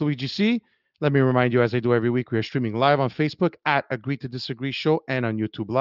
Luigi C. Let me remind you, as I do every week, we are streaming live on Facebook at Agree to Disagree Show and on YouTube